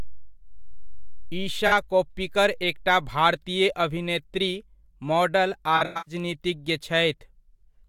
ईशा कोप्पिकर एकटा भारतीय अभिनेत्री, मॉडल आ राजनीतिज्ञ छथि।